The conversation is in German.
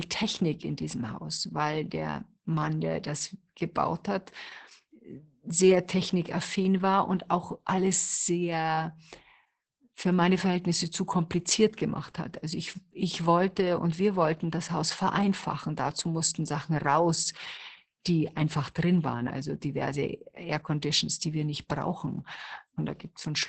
Technik in diesem Haus, weil der Mann, der das gebaut hat, sehr technikaffin war und auch alles sehr für meine Verhältnisse zu kompliziert gemacht hat. Also ich, ich wollte und wir wollten das Haus vereinfachen. Dazu mussten Sachen raus, die einfach drin waren, also diverse Air Conditions, die wir nicht brauchen. Und da gibt's so ein